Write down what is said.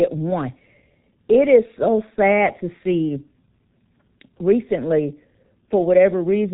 one. It is so sad to see recently, for whatever reason,